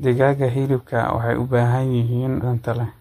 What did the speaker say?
Digaaga hiliibka waxay u baahan yihiin macdanta leeh.